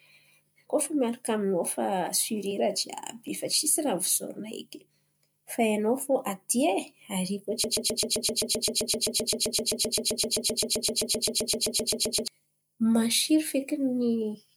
Koa fa miaraka aminô bakà asire raha jiàby, fa tsisy raha avozoan̈a eky. Fa hainô fo aty ary koa antsika masiro fekiny